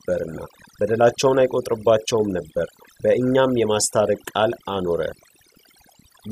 ነበርና በደላቸውን አይቆጥርባቸውም ነበር፣ በእኛም የማስታረቅ ቃል አኖረ።